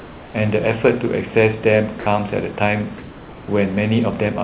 and the effort to assess them comes at a time when many of them are